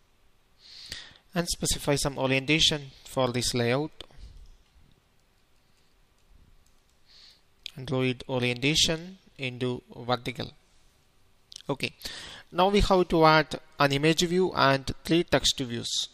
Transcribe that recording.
and specify some orientation for this layout and orientation into vertical okay now we have to add an image view and three text views